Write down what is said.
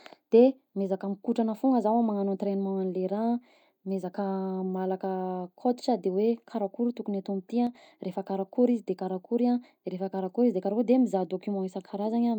de miezaka mikotrana foagna zaho, magnagno entrainement am'le raha, miezaka malaka coach de hoe karakory tokony atao amty refa karakory izy de karakory de refa karakory izy de karakory, de mizaha document isan-karazany a,